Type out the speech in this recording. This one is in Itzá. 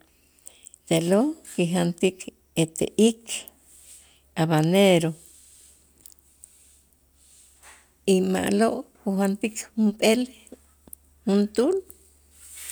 te'lo' kijantik ete ik habanero y ma'lo' kujantik junp'eel juntuul